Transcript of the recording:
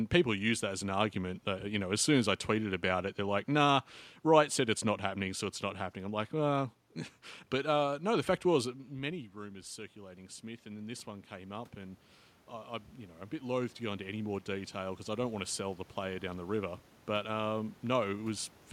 and people use that as an argument. Uh, you know, as soon as I tweeted about it, they're like, "Nah, Wright said it's not happening, so it's not happening." I'm like, "Well." but uh, no, the fact was many rumors circulating Smith, and then this one came up, and I, I you know, I'm a bit loath to go into any more detail because I don't want to sell the player down the river. But um, no, it was